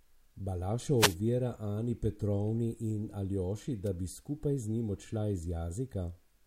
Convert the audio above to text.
Balašov ovira Ani Petrovni in Aljoši, da bi skupaj z njim odšla iz Jazika?